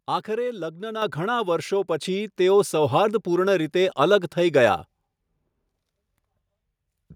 આખરે, લગ્નના ઘણા વર્ષો પછી, તેઓ સૌહાર્દપૂર્ણ રીતે અલગ થઈ ગયા.